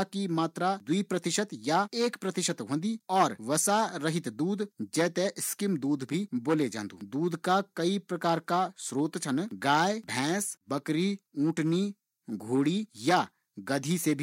की मात्र दो प्रतिशत वे सी कम होंदी और वसा रहित दूध जैते स्कीम दूध भी बोलये